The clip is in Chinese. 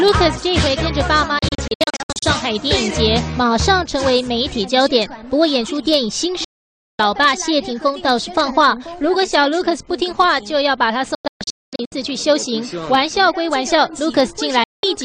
Lucas 这回跟着爸妈一起亮相上海电影节，马上成为媒体焦点。不过，演出电影《新少老爸谢霆锋倒是放话：如果小 Lucas 不听话，就要把他送到少林寺去修行。玩笑归玩笑，Lucas 近来密集